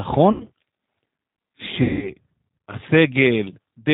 ביטחון שהסגל,